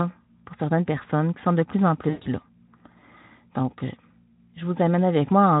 pour certaines personnes qui sont de plus en plus là. Donc, euh, je vous amène avec moi en